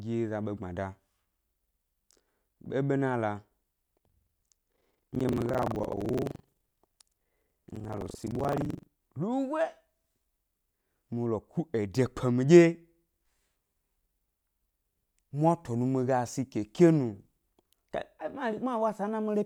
gi za ɓegbmada, é ɓena loa, nɗye mi ga ɓwa ewo, mi ga lo si ɓwari lugoyi, mi lo ku ede kpe miɗye, mwato nu mi ga si, keke nu hai kai, ma ɓwa sa ena mi re